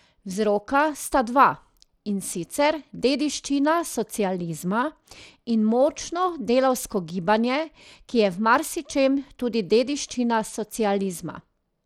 Vzroka sta dva, in sicer dediščina socializma in močno delavsko gibanje, ki je v marsičem tudi dediščina socializma.